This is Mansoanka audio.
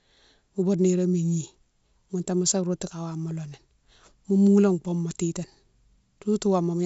mo boure niroma igni, moune té mosa rotou wama mo loni, mo moulé mo bouma titane, surtout woma mo